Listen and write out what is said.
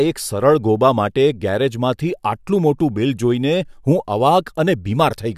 એક સરળ ગોબા માટે ગેરેજમાંથી આટલું મોટું બિલ જોઈને હું અવાક અને બીમાર થઈ